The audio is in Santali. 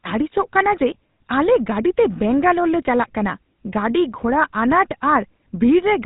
ᱟᱹᱲᱤᱥᱚᱜ ᱠᱟᱱᱟ ᱡᱮ ᱟᱞᱮ ᱜᱟᱹᱰᱤᱛᱮ ᱵᱮᱝᱜᱟᱞᱳᱨ ᱞᱮ ᱪᱟᱞᱟᱜ ᱠᱟᱱᱟ ᱾ ᱜᱟᱹᱰᱤᱼᱜᱷᱚᱲᱟ ᱟᱱᱟᱴ ᱟᱨ ᱵᱷᱤᱲ ᱨᱮ